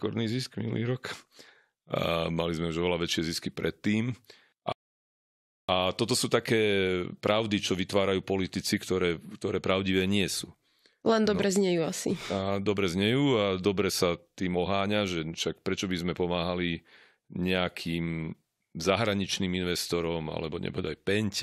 rekordný zisk minulý rok. A mali sme už oveľa väčšie zisky predtým. A toto sú také pravdy, čo vytvárajú politici, ktoré, ktoré pravdivé nie sú. Len no. dobre no. znejú asi. A dobre znejú a dobre sa tým oháňa, že však prečo by sme pomáhali nejakým zahraničným investorom alebo nebodaj pente,